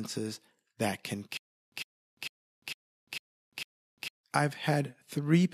that can kill. I've had three